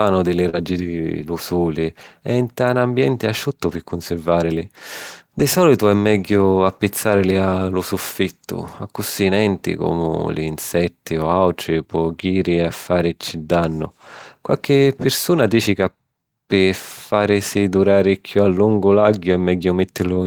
di li raggi di lu suli e nta 'n ambienti asciuttu pi cunsirvàrili. Di sòlitu è megghiu appizzàrili a lu suffittu, accussì nenti, comu li nsetti o àutri, po jiri a fàrici dannu. Qualchi pirsuna dici ca pi fàrisi durari chiù a longu l’agghiu è megghiu mittìrilu